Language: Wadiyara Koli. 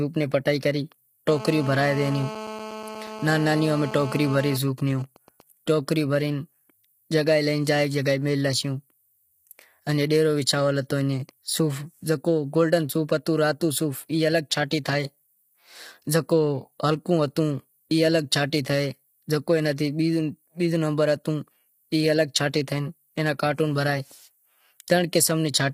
بٹائی کری ٹوکریوں برے سوکھنیوں، جگائے میلائے لاشوں، زکو گولڈن صوف ہتو، راتو او الگ شانٹی تھئے اینا کارٹون بھرائے ترن قسم ری